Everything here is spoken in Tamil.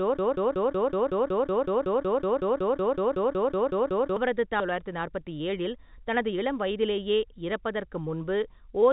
அவரது தொள்ளாயிரத்து நாற்பத்தி ஏழில் தனது இளம் வயதிலேயே இறப்பதற்கு முன்பு